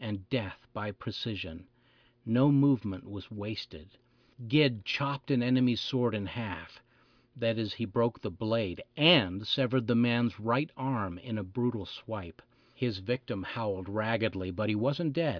and death by precision. No movement was wasted. Gid chopped an enemy's sword in half. That is, he broke the blade and severed the man's right arm in a brutal swipe. His victim howled raggedly, but he wasn't dead.